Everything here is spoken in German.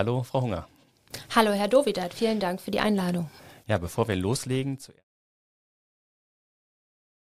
Hallo, Frau Hunger. Hallo, Herr Dovidat. Vielen Dank für die Einladung. Ja, bevor wir loslegen, zuerst ein paar Worte von unserem Sponsor.